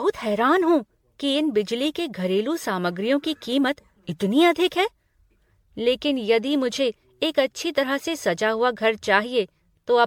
बहुत हैरान हूँ कि इन बिजली के घरेलू सामग्रियों की कीमत इतनी अधिक है, लेकिन यदि मुझे एक अच्छी तरह से सजा हुआ घर चाहिए तो